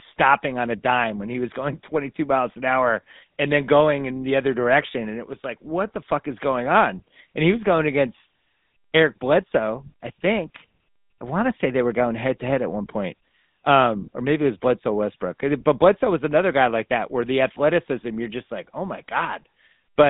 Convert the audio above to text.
stopping on a dime when he was going 22 miles an hour and then going in the other direction and it was like what the fuck is going on and he was going against Eric Bledsoe I think I want to say they were going head to head at one point um, or maybe it was Bledsoe Westbrook but Bledsoe was another guy like that where the athleticism you're just like oh my god but